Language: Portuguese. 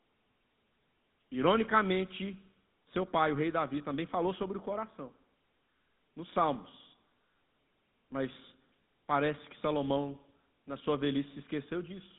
Ironicamente, seu pai, o rei Davi, também falou sobre o coração, nos Salmos. Mas parece que Salomão, na sua velhice, se esqueceu disso.